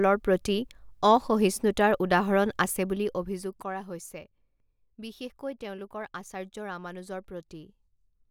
প্ৰতি অসহিষ্ণুতাৰ উদাহৰণ আছে বুলি অভিযোগ কৰা হৈছে, বিশেষকৈ তেওঁলোকৰ আচাৰ্য ৰামানুজৰ প্ৰতি।